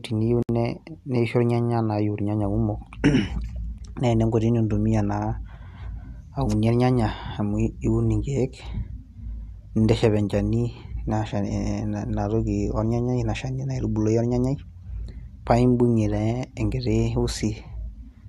teniyieu, neisho irnyanya naa ayiu irnyanya kumok, naa ena enkoitoi nintumia naa aunie irnyanya, amu iun inkeek ninteshep enchani Ina toki, ornyanyai, Ina Shani naitbulunyeki or nyanyai, paa Ibungie taa enkiti usi